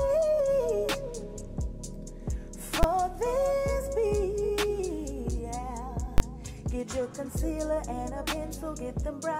knees for this be Get your concealer and a pencil, get them